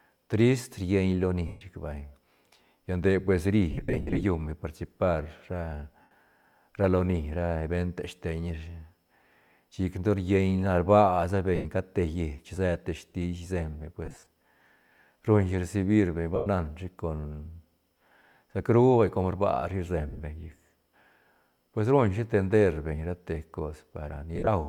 trist rieñ loni chic vay lla nde pues ri beñ ri lluñ beñ participar ra loni ra evente steñ rashi chic don rlleñ na rba sa beñ cad te lleich se te stiis rseñ beñ pues ruñshi recibir beñ nanshi con sicru vay com rbashi rseñ beñ chic pues ruñshi tender beñ rate cos para ni rau